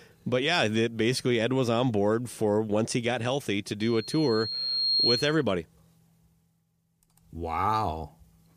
But yeah, basically Ed was on board for once he got healthy to do a tour with everybody. Wow.